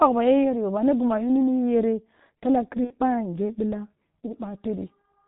pakh bay a yer y oba nig imu ya yuni ni yere talakhire ba nge bila wo ba tiri.